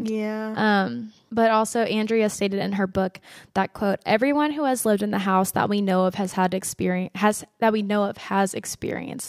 Yeah. Um, but also Andrea stated in her book that quote, everyone who has lived in the house that we know of has had experience has that we know of has experienced